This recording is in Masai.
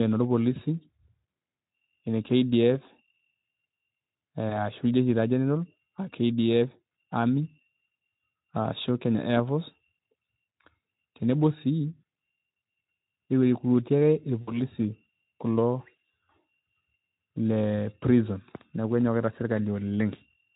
orpolisi ene KDF ashu iljeshi taa general aa KDF Army ashu Kenya Airforce tenebo sii ashu iricruiti ake irpolisi kulo le prison neeku enyokita sirkali oleng'.